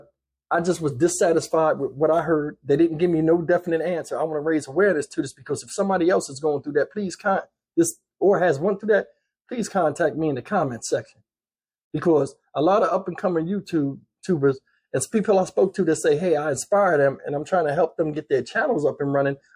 I just was dissatisfied with what I heard. They didn't give me no definite answer. I want to raise awareness to this because if somebody else is going through that, please con this or has went through that, please contact me in the comment section. Because a lot of up and coming YouTube tubers as people I spoke to that say, hey, I inspire them and I'm trying to help them get their channels up and running,